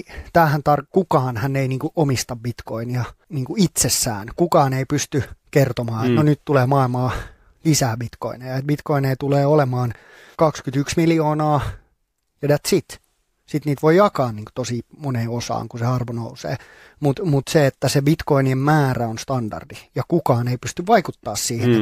tämähän tar- kukaan hän ei niinku omista bitcoinia niinku itsessään. Kukaan ei pysty kertomaan, mm. no nyt tulee maailmaa lisää bitcoineja. Bitcoineja tulee olemaan 21 miljoonaa, ja that's it sitten niitä voi jakaa niin tosi moneen osaan, kun se arvo nousee. Mutta mut se, että se bitcoinien määrä on standardi ja kukaan ei pysty vaikuttaa siihen, mm.